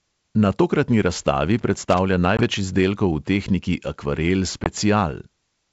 Na tokratni razstavi predstavlja največ izdelkov v tehniki akvarel specijal.